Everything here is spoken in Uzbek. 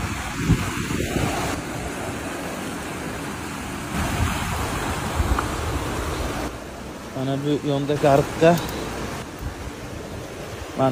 Ana bu yondagi ariqqa మనం